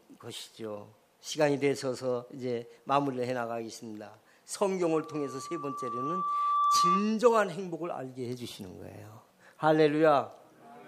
것이죠. 시간이 되셔서 이제 마무리를 해나가겠습니다. 성경을 통해서 세 번째로는 진정한 행복을 알게 해주시는 거예요. 할렐루야.